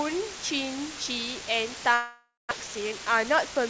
Oon Jin Gee and Yeok Seong are not